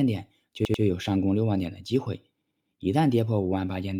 点，就有上攻六万点的机会。一旦跌破五万八千